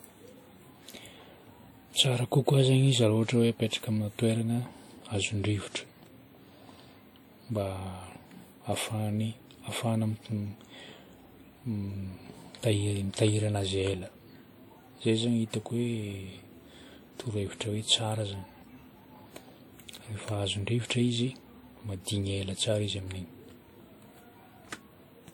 Tsara kokoa zagny izy raha ohatra hoe apetraka amin'ny toerana azon-drivotra mba hahafahagny, hahafahagna mitahiry, mitahiry anazy ela. Zay zao no hitako hoe torohevitra hoe tsara zagny. Rehefa azon-drivotra izy, madigny ela tsara izy amin'igny.